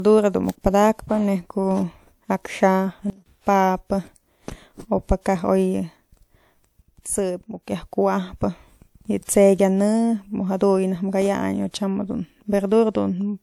verdura dun muk padakpë nëj ko'o akxajën, papa, o pë kaj oy yë t'sëp muk yaj kuwa'ajpë y t'sey kyanë jaduyë najk kayayn tyam jedun verdura dun muk